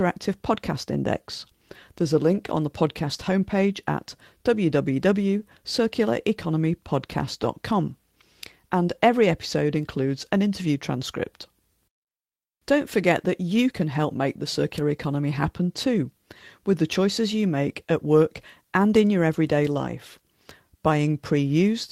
interactive podcast index. There's a link on the podcast homepage at www.circulareconomypodcast.com. And every episode includes an interview transcript. Don't forget that you can help make the circular economy happen too, with the choices you make at work and in your everyday life buying pre used,